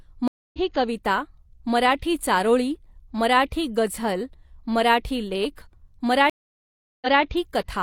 मराठी कविता, मराठी चारोळी, मराठी गझल, मराठी लेख, मराठी कथा